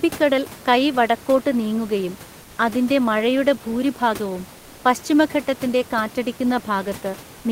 അറബിക്കടൽ കൈ വടക്കോട്ട് നീങ്ങുകയും അതിൻ്റെ മഴയുടെ ഭൂരിഭാഗവും പശ്ചിമഘട്ടത്തിൻ്റെ കാറ്റടിക്കുന്ന ഭാഗത്ത്